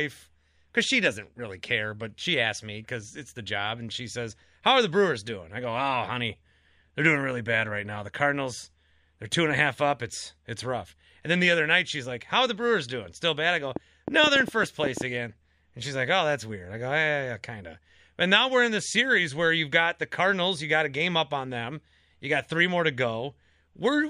wife because she doesn't really care, but she asked me because it's the job, and she says, "How are the Brewers doing?" I go, "Oh, honey, they're doing really bad right now. The Cardinals, they're two and a half up. It's it's rough." And then the other night, she's like, "How are the Brewers doing? Still bad?" I go, "No, they're in first place again." And she's like, "Oh, that's weird." I go, "Yeah, yeah, kind of." And now we're in the series where you've got the Cardinals, you got a game up on them, you got three more to go. Where,